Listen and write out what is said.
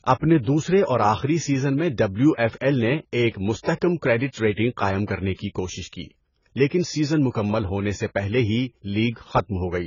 اپنے دوسرے اور آخری سیزن میں ڈبلیو ایف ایل نے ایک مستحکم کریڈٹ ریٹنگ قائم کرنے کی کوشش کی، لیکن سیزن مکمل ہونے سے پہلے ہی لیگ ختم ہو گئی۔